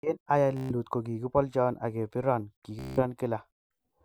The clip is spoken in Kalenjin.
Kin ayai lelut ko kigipoljon ak kepiron, kigipiron kila.